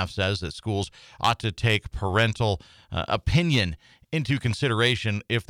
says that schools ought to take parental uh, opinion into consideration if